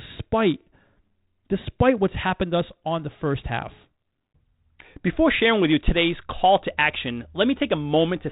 despite despite what's happened to us on the first half. Before sharing with you today's call to action, let me take a moment to